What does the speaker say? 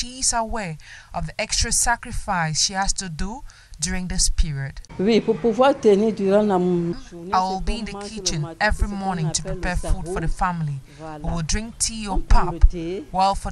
she is aware of the extra sacrifice she has to do during this period. I will be in the kitchen every morning to prepare food for the family. We will drink tea or pap, while for